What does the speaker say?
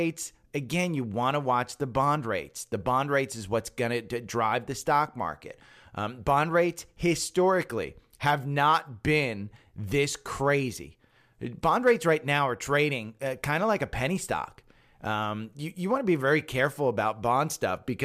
rates again, you want to watch the bond rates. The bond rates is what's going to drive the stock market. Um, bond rates historically have not been this crazy. Bond rates right now are trading uh, kind of like a penny stock. Um, you, you want to be very careful about bond stuff because